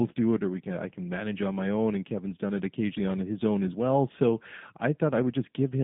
both do it, or we can I can manage on my own, and Kevin's done it occasionally on his own as well. So I thought I would just give him